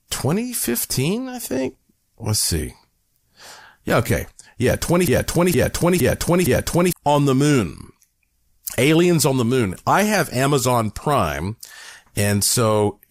2015, I think. Let's see. Yeah, okay. Yeah, 2015. on the Moon. Aliens on the Moon. I have Amazon Prime. And so